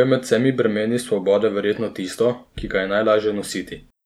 je med vsemi bremeni svobode verjetno tisto, ki ga je najlažje nositi.